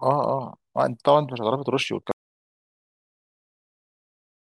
اه اه آه، انت طبعا انت مش هتعرفي ترشي والكلام